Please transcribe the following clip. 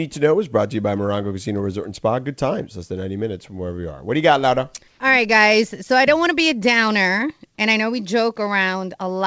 Need to Know is brought to you by Morongo Casino Resort and Spa. Good times, less than 90 minutes from wherever you are. What do you got, Lauda? All right, guys. So I don't want to be a downer, and I know we joke around a